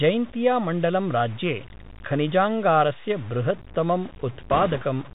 जैन्तियामण्डलं राज्ये खनिजाङ्गारस्य बृहत्तमम् उत्पादकम्